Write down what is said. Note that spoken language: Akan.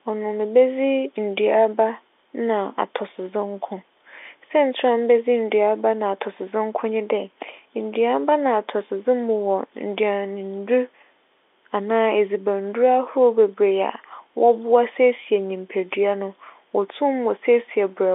ͻno mibedzi nduaba na atͻsodze nko. Siantsir a mibedzi nduaba na atͻsodze nko nye dɛ, nduaba na atͻsodze mu wͻ nduanendur anaa edzibandurahorow bebiree a wͻboa siesie nyimpadua no. wotum wosiesie